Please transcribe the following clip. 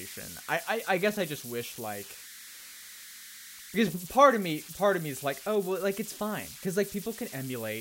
I, I, I guess I just wish like because part of me, part of me is like, oh well, like it's fine because like people can emulate